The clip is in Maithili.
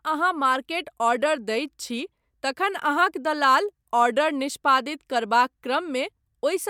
अहाँ मार्केट ऑर्डर दैत छी तखन अहाँक दलाल आर्डर निष्पादित करबाक क्रममे ओहि